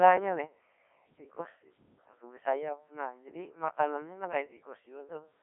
nih. Tikus tapi besayap. Nah jadi makanannya nang kaya tikus jua tuh.